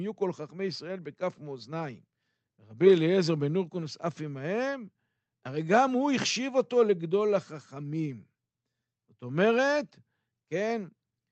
יהיו כל חכמי ישראל בכף מאזניים. רבי אליעזר בן נורקונוס אף עמהם, הרי גם הוא החשיב אותו לגדול החכמים. זאת אומרת, כן,